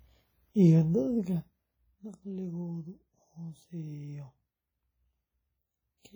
iyo dadka dakhligoodu hooseeyo;